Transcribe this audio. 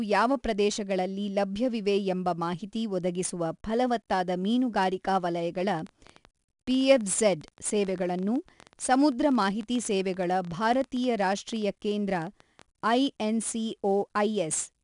ಯಾವ ಪ್ರದೇಶಗಳಲ್ಲಿ ಲಭ್ಯವಿವೆ ಎಂಬ ಮಾಹಿತಿ ಒದಗಿಸುವ ಫಲವತ್ತಾದ ಮೀನುಗಾರಿಕಾ ವಲಯಗಳ ಪಿಎಫ್ಝಡ್ ಸೇವೆಗಳನ್ನು ಸಮುದ್ರ ಮಾಹಿತಿ ಸೇವೆಗಳ ಭಾರತೀಯ ರಾಷ್ಟ್ರೀಯ ಕೇಂದ್ರ ಐಎನ್ಸಿಒಐಎಸ್